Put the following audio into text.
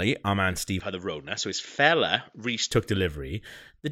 our man Steve had the road now, so his fella, Reese, took delivery. The